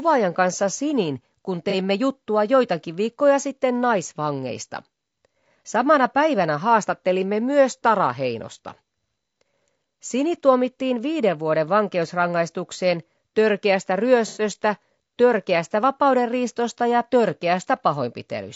kuvaajan kanssa Sinin, kun teimme juttua joitakin viikkoja sitten naisvangeista. Samana päivänä haastattelimme myös Tara Heinosta. Sini tuomittiin viiden vuoden vankeusrangaistukseen törkeästä ryöstöstä, törkeästä vapaudenriistosta ja törkeästä pahoinpitelystä.